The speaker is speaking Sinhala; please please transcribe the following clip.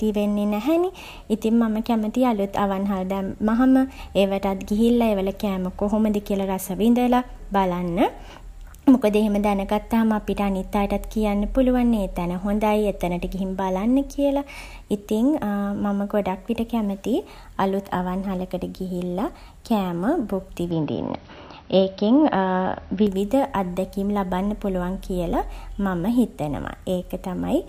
වෙන්නේ නැහැනේ. ඉතින් මම කැමතියි අලුත් අවන්හල් දැම්මහම ඒවටත් ගිහිල්ලා ඒවල කෑම කොහොමද කියල රස විඳලා බලන්න. මොකද එහෙම දැන ගත්තහම අපිට අනිත් අයටත් කියන්න පුළුවන්නේ ඒ තැන හොඳයි එතනට ගිහින් බලන්න කියලා. ඉතින් මම ගොඩක් විට කැමතියි අලුත් අවන්හලකට ගිහිල්ලා කෑම භුක්ති විඳින්න. ඒකෙන් විවිධ අත්දැකීම් ලබන්න පුළුවන් කියල මම හිතනවා. ඒක තමයි